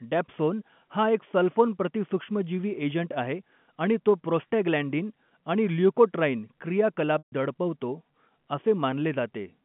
Dapsone हा एक sulfone प्रतीसुक्ष्मजीवी एजंट आहे आणि तो प्रोस्टॅग्लॅंन्डिन आणि ल्युकोट्राईन क्रियाकलाप दडपवतो असे मानले जाते.